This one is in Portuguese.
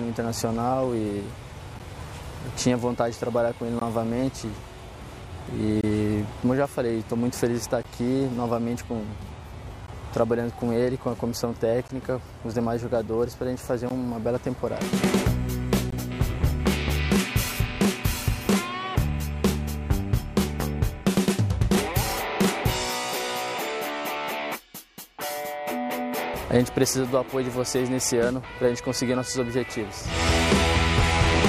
no internacional e tinha vontade de trabalhar com ele novamente. E como eu já falei, estou muito feliz de estar aqui novamente com, trabalhando com ele, com a comissão técnica, com os demais jogadores, para a gente fazer uma bela temporada. A gente precisa do apoio de vocês nesse ano para a gente conseguir nossos objetivos.